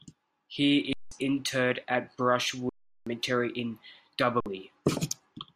He interred at Brushwood Cemetery in Dubberly.